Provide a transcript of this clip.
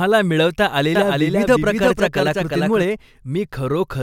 मिळवता आलेल्या विविध प्रकारच्या कलाकृतींमुळे मी खरोखरच